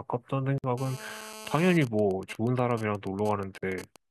아깝다는 생각은 당연히 뭐 좋은 사람이랑 놀러 가는데